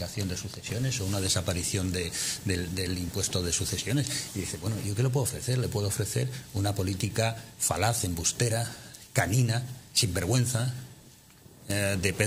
de sucesiones o una desaparición del, impuesto de sucesiones. Y dice, bueno, ¿yo qué le puedo ofrecer? Le puedo ofrecer una política falaz, embustera, canina, sinvergüenza eh, de Pedro